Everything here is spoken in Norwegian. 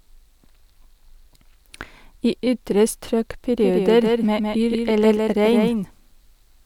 I ytre strøk perioder med yr eller regn.